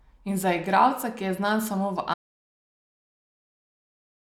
In za igralca, ki je znan samo v